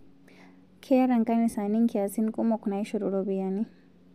Keeta nkanisani nkiasin kumok naishoru ropiyani